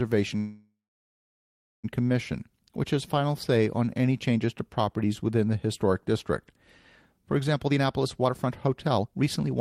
Preservation Commission, which has final say on any changes to properties within the historic district. For example, the Annapolis Waterfront Hotel recently